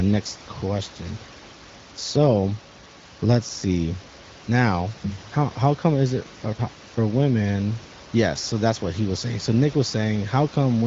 next question. So let's see. Now, how how come is it for women? Yes, so that's what he was saying. So Nick was saying, how come